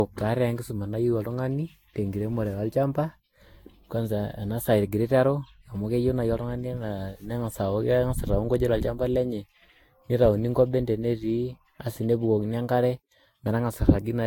taa enkisuma nayieu oltungani tenkiremore olchamba kwanza tenasaa egirai aiteru keyio nai oltungani nengasa aku keitau nkujit tolchamba lenye nitauni nkoben tenetii nebukokini enkare